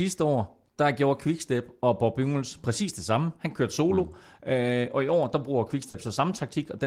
sidste år, der gjorde Quickstep og Bob Jungels præcis det samme. Han kørte solo, mm. øh, og i år der bruger Quickstep så samme taktik, og